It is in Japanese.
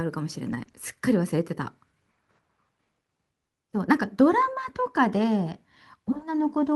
あるかもしれない。すっかり忘れてた。そう、なんかドラマとかで女の子同